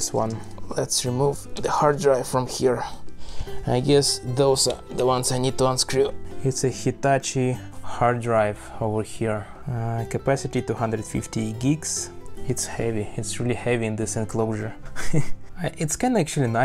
this one. Let's remove the hard drive from here. I guess those are the ones I need to unscrew. It's a Hitachi hard drive over here. Uh, capacity 250 gigs. It's heavy, it's really heavy in this enclosure. Uh, it's kinda actually nice